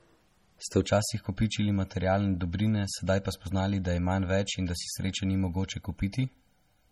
Ste včasih kopičili materialne dobrine, sedaj pa spoznali, da je manj več in da si sreče ni mogoče kupiti?